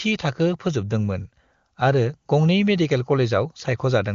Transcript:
थाखो फोजोबदोंमोन आरो गंनै मेडिकेल कलेजाव सायख'जादोंमोन।